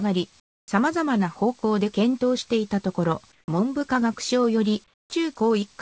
がり、様々な方向で検討していたところ、文部科学省より中高一